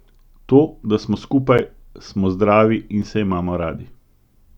To, da smo skupaj, smo zdravi in se imamo radi.